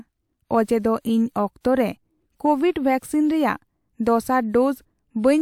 ᱚᱡᱮ ᱫᱚ ᱤᱧ ᱚᱠᱛᱚ ᱨᱮ ᱠᱳᱵᱷᱤᱰ ᱵᱷᱮᱠᱥᱤᱱ ᱨᱮᱭᱟᱜ ᱫᱚᱥᱟᱨ ᱰᱳᱡ ᱵᱟᱹᱧ